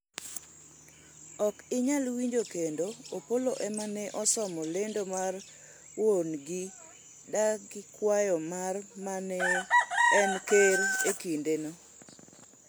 ok inyal winjo kendo, Opolo emane osomo lendo mar wuon'gi dagi kwayo mar mane en ker e kindeno